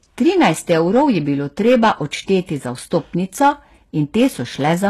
Trinajst evrov je bilo treba odšteti za vstopnico, in te so šle